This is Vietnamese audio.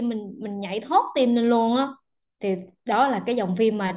mình mình nhảy thót tim lên luôn á thì đó là cái dòng phim mà